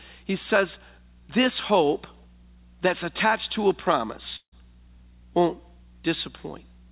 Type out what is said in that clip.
He says this hope that's attached to a promise won't disappoint.